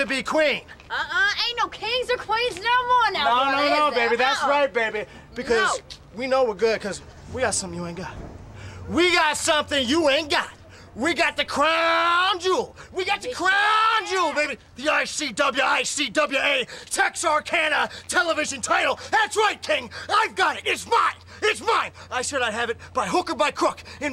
be queen. Uh-uh. Ain't no kings or queens no more now. No, no, no, baby. That's uh-uh. right, baby. Because we know we're good because we got something you ain't got. We got something you ain't got. We got the crown jewel. We got the we crown jewel, baby. The ICW, ICWA, Texarkana television title. That's right, King. I've got it. It's mine. It's mine. I said I'd have it by hook or by crook in